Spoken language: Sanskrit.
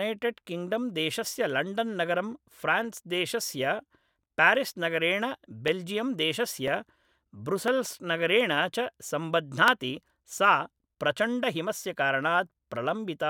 युनैटेड् किङ्ग्डम्देशस्य लण्डन्नगरं फ्रान्स्देशस्य पारिस्नगरेण बेल्जियम्देशस्य ब्रुसेल्स्नगरेण च सम्बध्नाति सा प्रचण्डहिमस्य कारणात् प्रलम्बिता